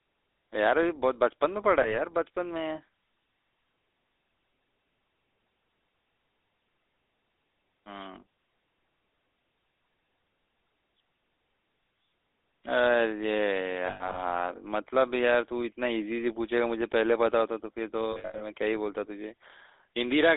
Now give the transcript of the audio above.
यार अभी बहुत बचपन में पढ़ा यार बचपन में हम्म अरे यार मतलब यार तू इतना इजी से पूछेगा मुझे पहले पता होता तो फिर तो यार मैं क्या ही बोलता तुझे इंदिरा